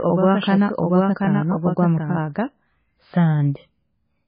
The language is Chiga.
Ogwakashatu, Ogwakaana, Ogwakataano, Ogwamukaaga, Sunday.